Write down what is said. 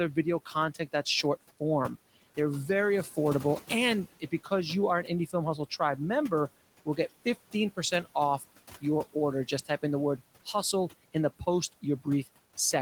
video content that's short form. They're very affordable. And it, because you are an Indie Film Hustle Tribe member, will get 15% off your order. Just type in the word hustle in the post your brief